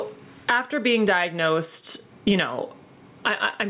after being diagnosed, you know, I, I'm